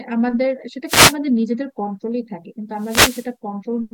আমাদের সেটা কিন্তু আমাদের নিজেদের কন্ট্রোলেই থাকে কিন্তু আমরা যদি সেটা কন্ট্রোল না